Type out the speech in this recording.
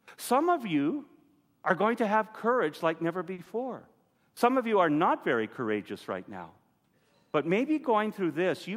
Some of you are going to have courage like never before. Some of you are not very courageous right now. But maybe going through this, you